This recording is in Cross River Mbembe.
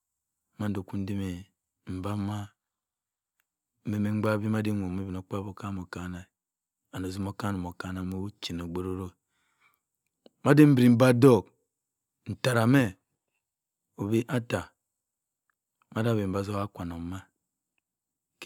kwu motima 'm mbab maki. mbembe mbaak beh machi mnim 'm obinok pabi okanin-okana and otima okanin-okana wo china okpei ororo. adi bri mbah odok tara meh obi atta. ode abenbeattok ukwa-onong mah.